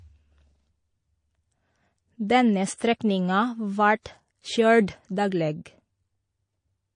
Denne strekninga vart køyrd dagleg.